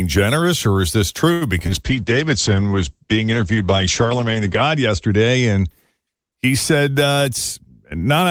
generous? Or is this true? Because Pete Davidson was being interviewed by Charlemagne the God yesterday, and he said uh, it's not